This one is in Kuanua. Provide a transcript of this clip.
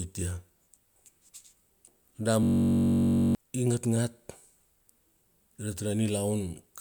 ia. Damana i ngatngat iat ra nilaun